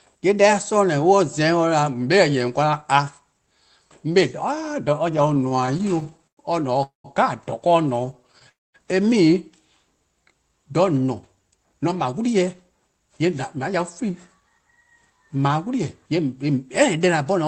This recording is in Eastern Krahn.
:Yee' deh-a 'sororn' :ne :mor on :za-eh, :on 'be or :yeh-dih ken or 'da 'a, 'on 'be :daa 'a-a' or yau nmor-' 'yi 'o, or :dhe :dha 'jeh dih 'o. Eh meaning, :dha 'on :dhe-a dih :mor :on 'ble 'wli-eh, :yee' an yau free dih, :on 'ble 'wli-eh:. :yee' any-deh :an 'bhorn :on